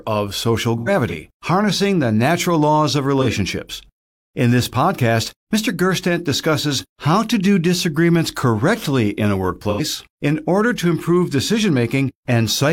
of Social Gravity Harnessing the Natural Laws of Relationships. In this podcast, Mr. Gerstandt discusses how to do disagreements correctly in a workplace in order to improve decision making and